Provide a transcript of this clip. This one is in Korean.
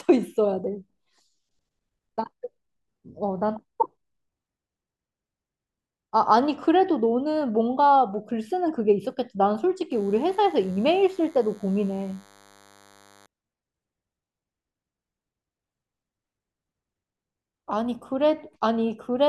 있어야 돼. 나, 어, 난, 아, 아니, 그래도 너는 뭔가 뭐 글 쓰는 그게 있었겠지. 난 솔직히 우리 회사에서 이메일 쓸 때도 고민해. 아니, 그래, 아니,